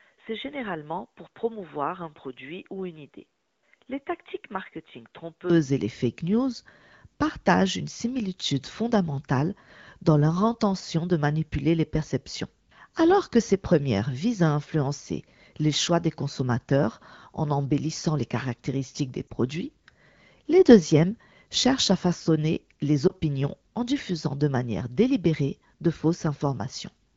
c'est généralement pour promouvoir un produit ou une idée. Les tactiques marketing trompeuses et les fake news partagent une similitude fondamentale dans leur intention de manipuler les perceptions. Alors que ces premières visent à influencer les choix des consommateurs en embellissant les caractéristiques des produits, les deuxièmes cherchent à façonner les opinions en diffusant de manière délibérée de fausses informations.